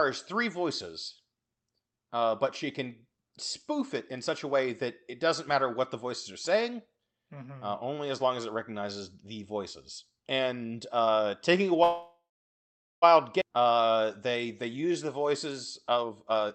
three voices, uh, but she can spoof it in such a way that it doesn't matter what the voices are saying mm-hmm. uh, only as long as it recognizes the voices. And uh, taking a wild uh, they they use the voices of uh,